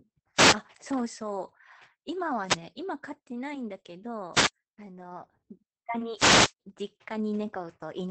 あ、そうそう。今はね、今飼ってないんだけど、あの、実家に、実家に猫と犬